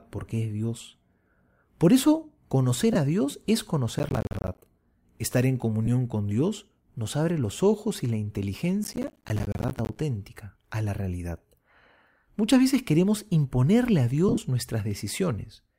porque es Dios. Por eso, conocer a Dios es conocer la verdad. Estar en comunión con Dios nos abre los ojos y la inteligencia a la verdad auténtica, a la realidad. Muchas veces queremos imponerle a Dios nuestras decisiones,